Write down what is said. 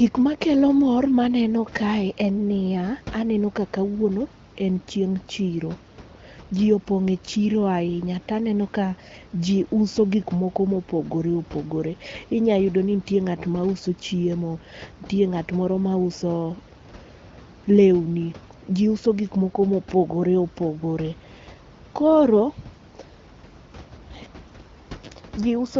Gik makelo mor maneno kae en niya aneno ka kawuono en chieng' chiro. Jii opong' e chiro ahinya taneno ka jii uso gik moko mopogore opogore. Inya yudo ni ntie ng'at mauso chiemo , ntie ng'at moro mauso lewni , jii uso gik moko mopgore opogore koro jii uso